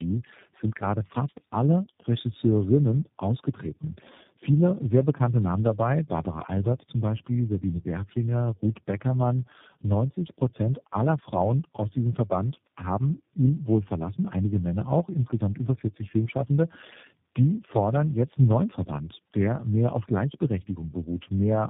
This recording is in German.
sind gerade fast alle Regisseurinnen ausgetreten. Viele sehr bekannte Namen dabei, Barbara Albert zum Beispiel, Sabine Derflinger, Ruth Beckermann. 90 Prozent aller Frauen aus diesem Verband haben ihn wohl verlassen, einige Männer auch, insgesamt über 40 Filmschaffende. Die fordern jetzt einen neuen Verband, der mehr auf Gleichberechtigung beruht, mehr